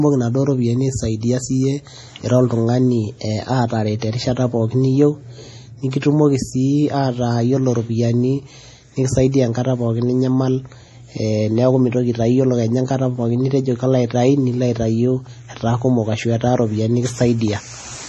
kitumoki inaduoo ropiyiani aisaidia siiyie, ira oltungani aataret erishata pookin niyieu. nikitumoki sii ataa ore iropiyiani, nikisaidia enkata pookin ninyamal. neeku mintoki aitayu, iyiolo kenya enkata pookin nitejo kalo aitayu, nilo aitay etaa kumok ashu etaa iropiyiani nikisaidia.